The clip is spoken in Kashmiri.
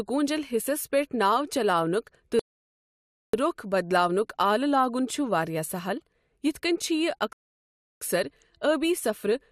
ژُکوٗنٛجل حِصس پیٚٹھ ناو چلاونُک تہٕ رۄخ بدلاونُک آلہٕ لاگُن چُھ واریاہ سہل، یِتھ کٕنۍ چھِ یِہ اکثر ٲبی سفرٕ